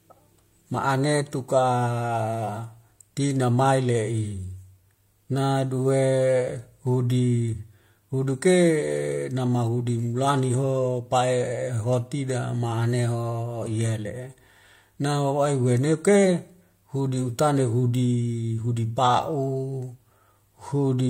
ma'ane tuka tina maile i naduwe hudi huduke ke nama hudi mulani ho pae e ho'tiwa ma'ane ho yele'e nawai huweneke hudi hutane hudi hudi pa'u hudi